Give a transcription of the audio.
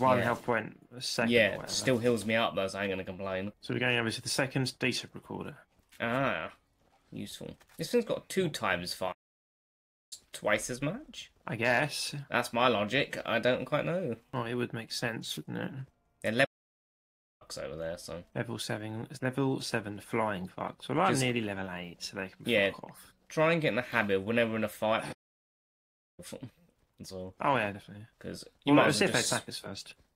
one yeah. health point a second. Yeah, still heals me up though, so I ain't gonna complain. So we're going over to the second data recorder. Ah useful. This thing's got two times fire twice as much? I guess. That's my logic. I don't quite know. Oh, it would make sense, wouldn't it? They're level fucks over there, so level seven. It's level seven flying fucks. Well, I'm nearly level eight, so they can yeah, fuck off. Try and get in the habit of whenever in a fight, put helpful. That's all. Oh yeah, definitely. Because you well, might as well just attack us first.